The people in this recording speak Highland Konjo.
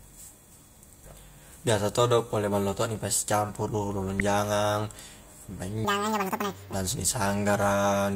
biasa todo pole ballo todo ni pasi campuru rurung jangang na injo jangang a injo ballo to punna langsung ni sanggara